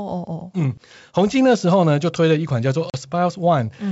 哦哦哦，嗯，宏基那时候呢就推了一款叫做 Aspire One，然